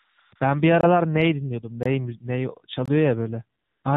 Ben bir aralar ney dinliyordum? Ney, mü- ney çalıyor ya böyle.